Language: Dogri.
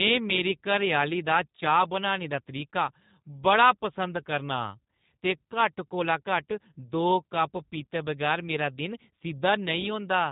मेरी घरैआह्‌ली दा चाह् बनाने दा तरीका बड़ा पसंद करना आं ते घट्ट कोला घट्ट दो कप पीते बगैर मेरा दिन सिद्ध नेईं होंदा।